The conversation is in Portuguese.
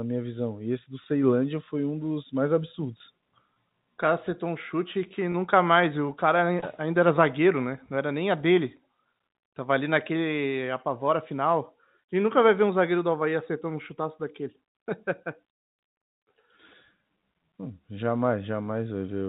minha visão. E esse do Ceilândia foi um dos mais absurdos. O cara acertou um chute que nunca mais. O cara ainda era zagueiro, né? Não era nem a dele. Tava ali naquele apavora final. E nunca vai ver um zagueiro do Havaí acertando um chutaço daquele. Hum, jamais, jamais vai ver